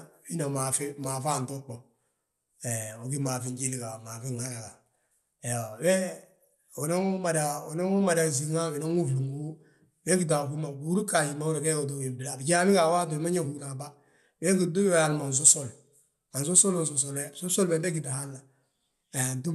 wina maafi antuug bo, he wi gí maafin jíli ga, maafin hara ga. He we uanan wi mada, unan wi mada síŋ wi nan wúfli ngi hú, we gíta a hú ma, gihúri ghaaji ma gi ma uteeg yóbdiyobdina. Bijaa bége a waati we, wi ma ñe húrna a bà, we gí tíw wi hal ma nsosol, ansosoli soslini, bsosoli be begíti halla?